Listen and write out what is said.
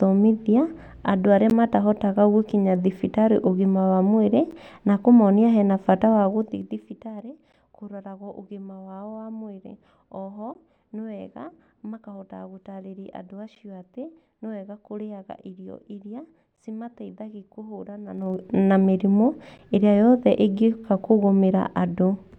gũthomithia andũ arĩa matahotaga gũkinya thibitarĩ ũgima wa mwĩrĩ. Na kũmonia hena bata wa gũthiĩ thibitarĩ kũroragwo ũgima wao wa mwĩrĩ. O ho nĩ wega makahotaga gũtaarĩrĩa andũ acio atĩ, nĩ wega kũrĩaga irio irĩa cimateithagia kũhũrana na mĩrimũ ĩrĩa yothe ĩngĩũka kũgũmĩra andũ.